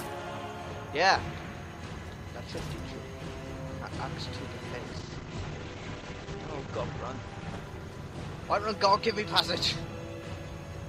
oh. Yeah. That's a teacher. An axe to the face. Oh god, run. Why don't God give me passage?